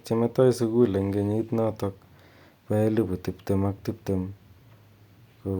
che metoi sukul eng kenyit notok ba elipu tiptem ak tiptem